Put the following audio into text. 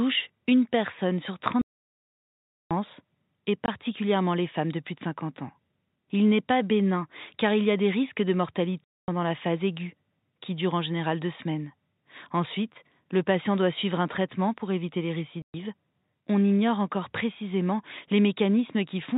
touche une personne sur 36 France, et particulièrement les femmes de plus de 50 ans. Il n'est pas bénin, car il y a des risques de mortalité pendant la phase aiguë, qui dure en général deux semaines. Ensuite, le patient doit suivre un traitement pour éviter les récidives. On ignore encore précisément les mécanismes qui font